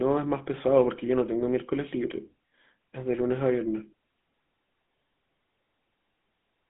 no es más pesado porque yo no tengo miércoles libre. Es de lunes a viernes.